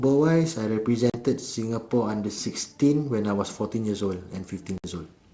wise I represented Singapore under sixteen when I was fourteen years old and fifteen years old